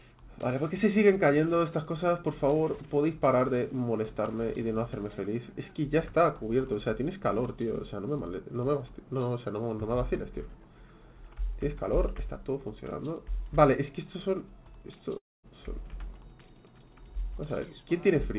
Vale, ¿por qué se siguen cayendo estas cosas? Por favor, podéis parar de molestarme y de no hacerme feliz. Es que ya está cubierto, o sea, tienes calor, tío. O sea, no me, no o sea, no me vaciles, tío. Tienes calor, está todo funcionando. Vale, es que estos son... Esto son... Vamos ¿quién tiene frío?